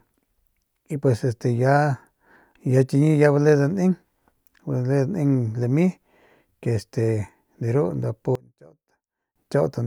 y pues este pues ya chiñi ya bale bale daneng lami que este de ru nda pu nchaut nchiaut